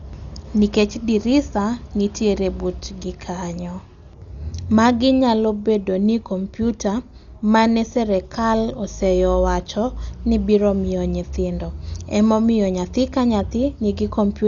nikech dirisa nitiere butgi kanyo .Magi nyalo bedo ni komputa mane sirikal oseyo wacho ni biro miyo nyithindo, emomiyo nyathi ka nyathi nigi komputa